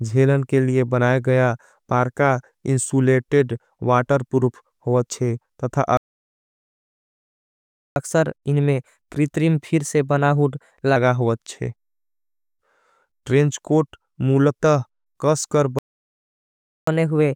जेलन के लिए बनाए गया। पारका इंसूलेटेड वाटर पुरुफ होखते हैं तथा अक्षर इनमें। प्रित्रिम फीर से बनाओड लगा होखते हैं ट्रेंज कोट मूलत। कसकर बने हुए